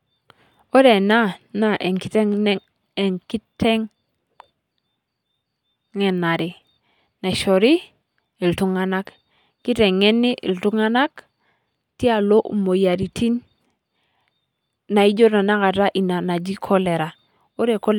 Ore ena naa enkitengenare naishori iltunganak ,kitengeni iltunganak tialo imoyiaritin naijo tenakata inanaji cholera ,ore